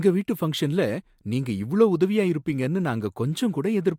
வீட்டு ஃபங்க்ஷன்ல நீங்க இவ்ளோ உதவியா இருப்பீங்கன்னு நாங்க கொஞ்சம்கூட